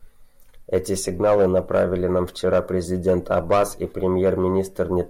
Эти сигналы направили нам вчера президент Аббас и премьер-министр